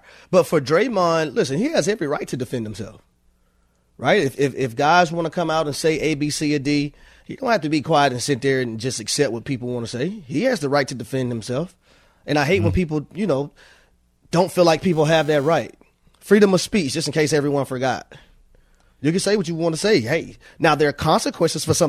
But for Draymond, listen, he has every right to defend himself, right? If if, if guys want to come out and say A, B, C, or D, he don't have to be quiet and sit there and just accept what people want to say. He has the right to defend himself. And I hate mm-hmm. when people, you know, don't feel like people have that right freedom of speech, just in case everyone forgot. You can say what you want to say. Hey, now there are consequences for some